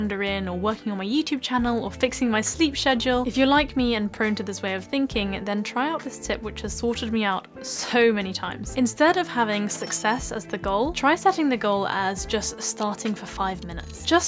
Mandarin or working on my YouTube channel or fixing my sleep schedule. If you're like me and prone to this way of thinking, then try out this tip which has sorted me out so many times. Instead of having success as the goal, try setting the goal as just starting for five minutes. Just